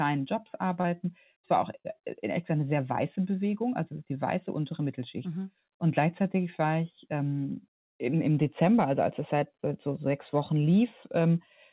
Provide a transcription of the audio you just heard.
kleinen Jobs arbeiten. Es war auch äh, in echt eine sehr weiße Bewegung, also es ist die weiße untere Mittelschicht. Mhm. Und gleichzeitig war ich ähm, im, im Dezember, also als es seit, seit so sechs Wochen lief, ähm,